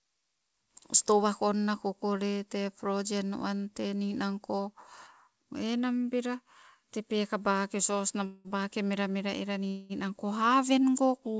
stowako nna kokole te prozen wan ninangko ka enang bela tee peekabake sos nabake melamela ela ninangko awengo